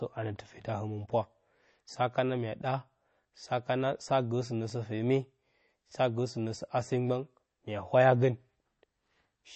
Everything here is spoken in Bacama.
anə tɨfe da həmtapwa, sa kang mya ɗa, sa gə sɨnə sɨkeme sa gə sɨnə sə hase mgban mya wayagəni